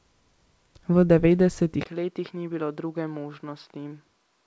V devetdesetih letih ni bilo druge možnosti.